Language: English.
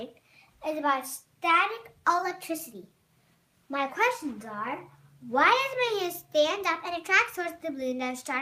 is about static electricity. My questions are, why does my hair stand up and attract towards the balloon that I started